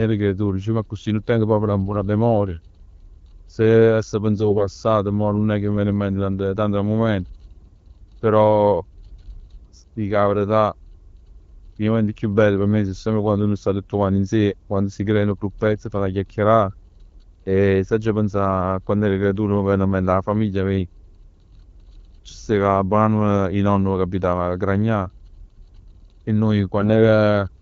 ero creatur dicev accussì, nun tengo proprio 'na buona memoria, se avess pensà 'o passato mo nun è ca mi vene in mente tanta mument, però ti dico 'a verità, 'e mument chiù bell p' me so semp quann nuje stamm tutt quant insieme, quann s' crea 'o grupp, s' fa 'na chiacchierata e si aggià pensà a quann ero creatur m' vene a mente 'a famiglia mij. C' stev 'a bonanema 'e nonno che abitava a Gragnano. E nuje quann era